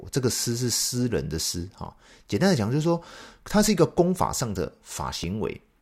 这个私是私人的私哈。简单的讲，就是说它是一个公法上的法行为，